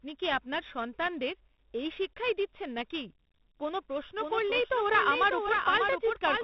আপনি কি আপনার সন্তানদের এই শিক্ষাই দিচ্ছেন নাকি? কোনও প্রশ্ন করলেই তো ওরা আমার উপর পাল্টা চিৎকার